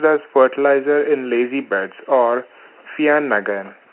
as fertiliser in lazybeds or "feannagan".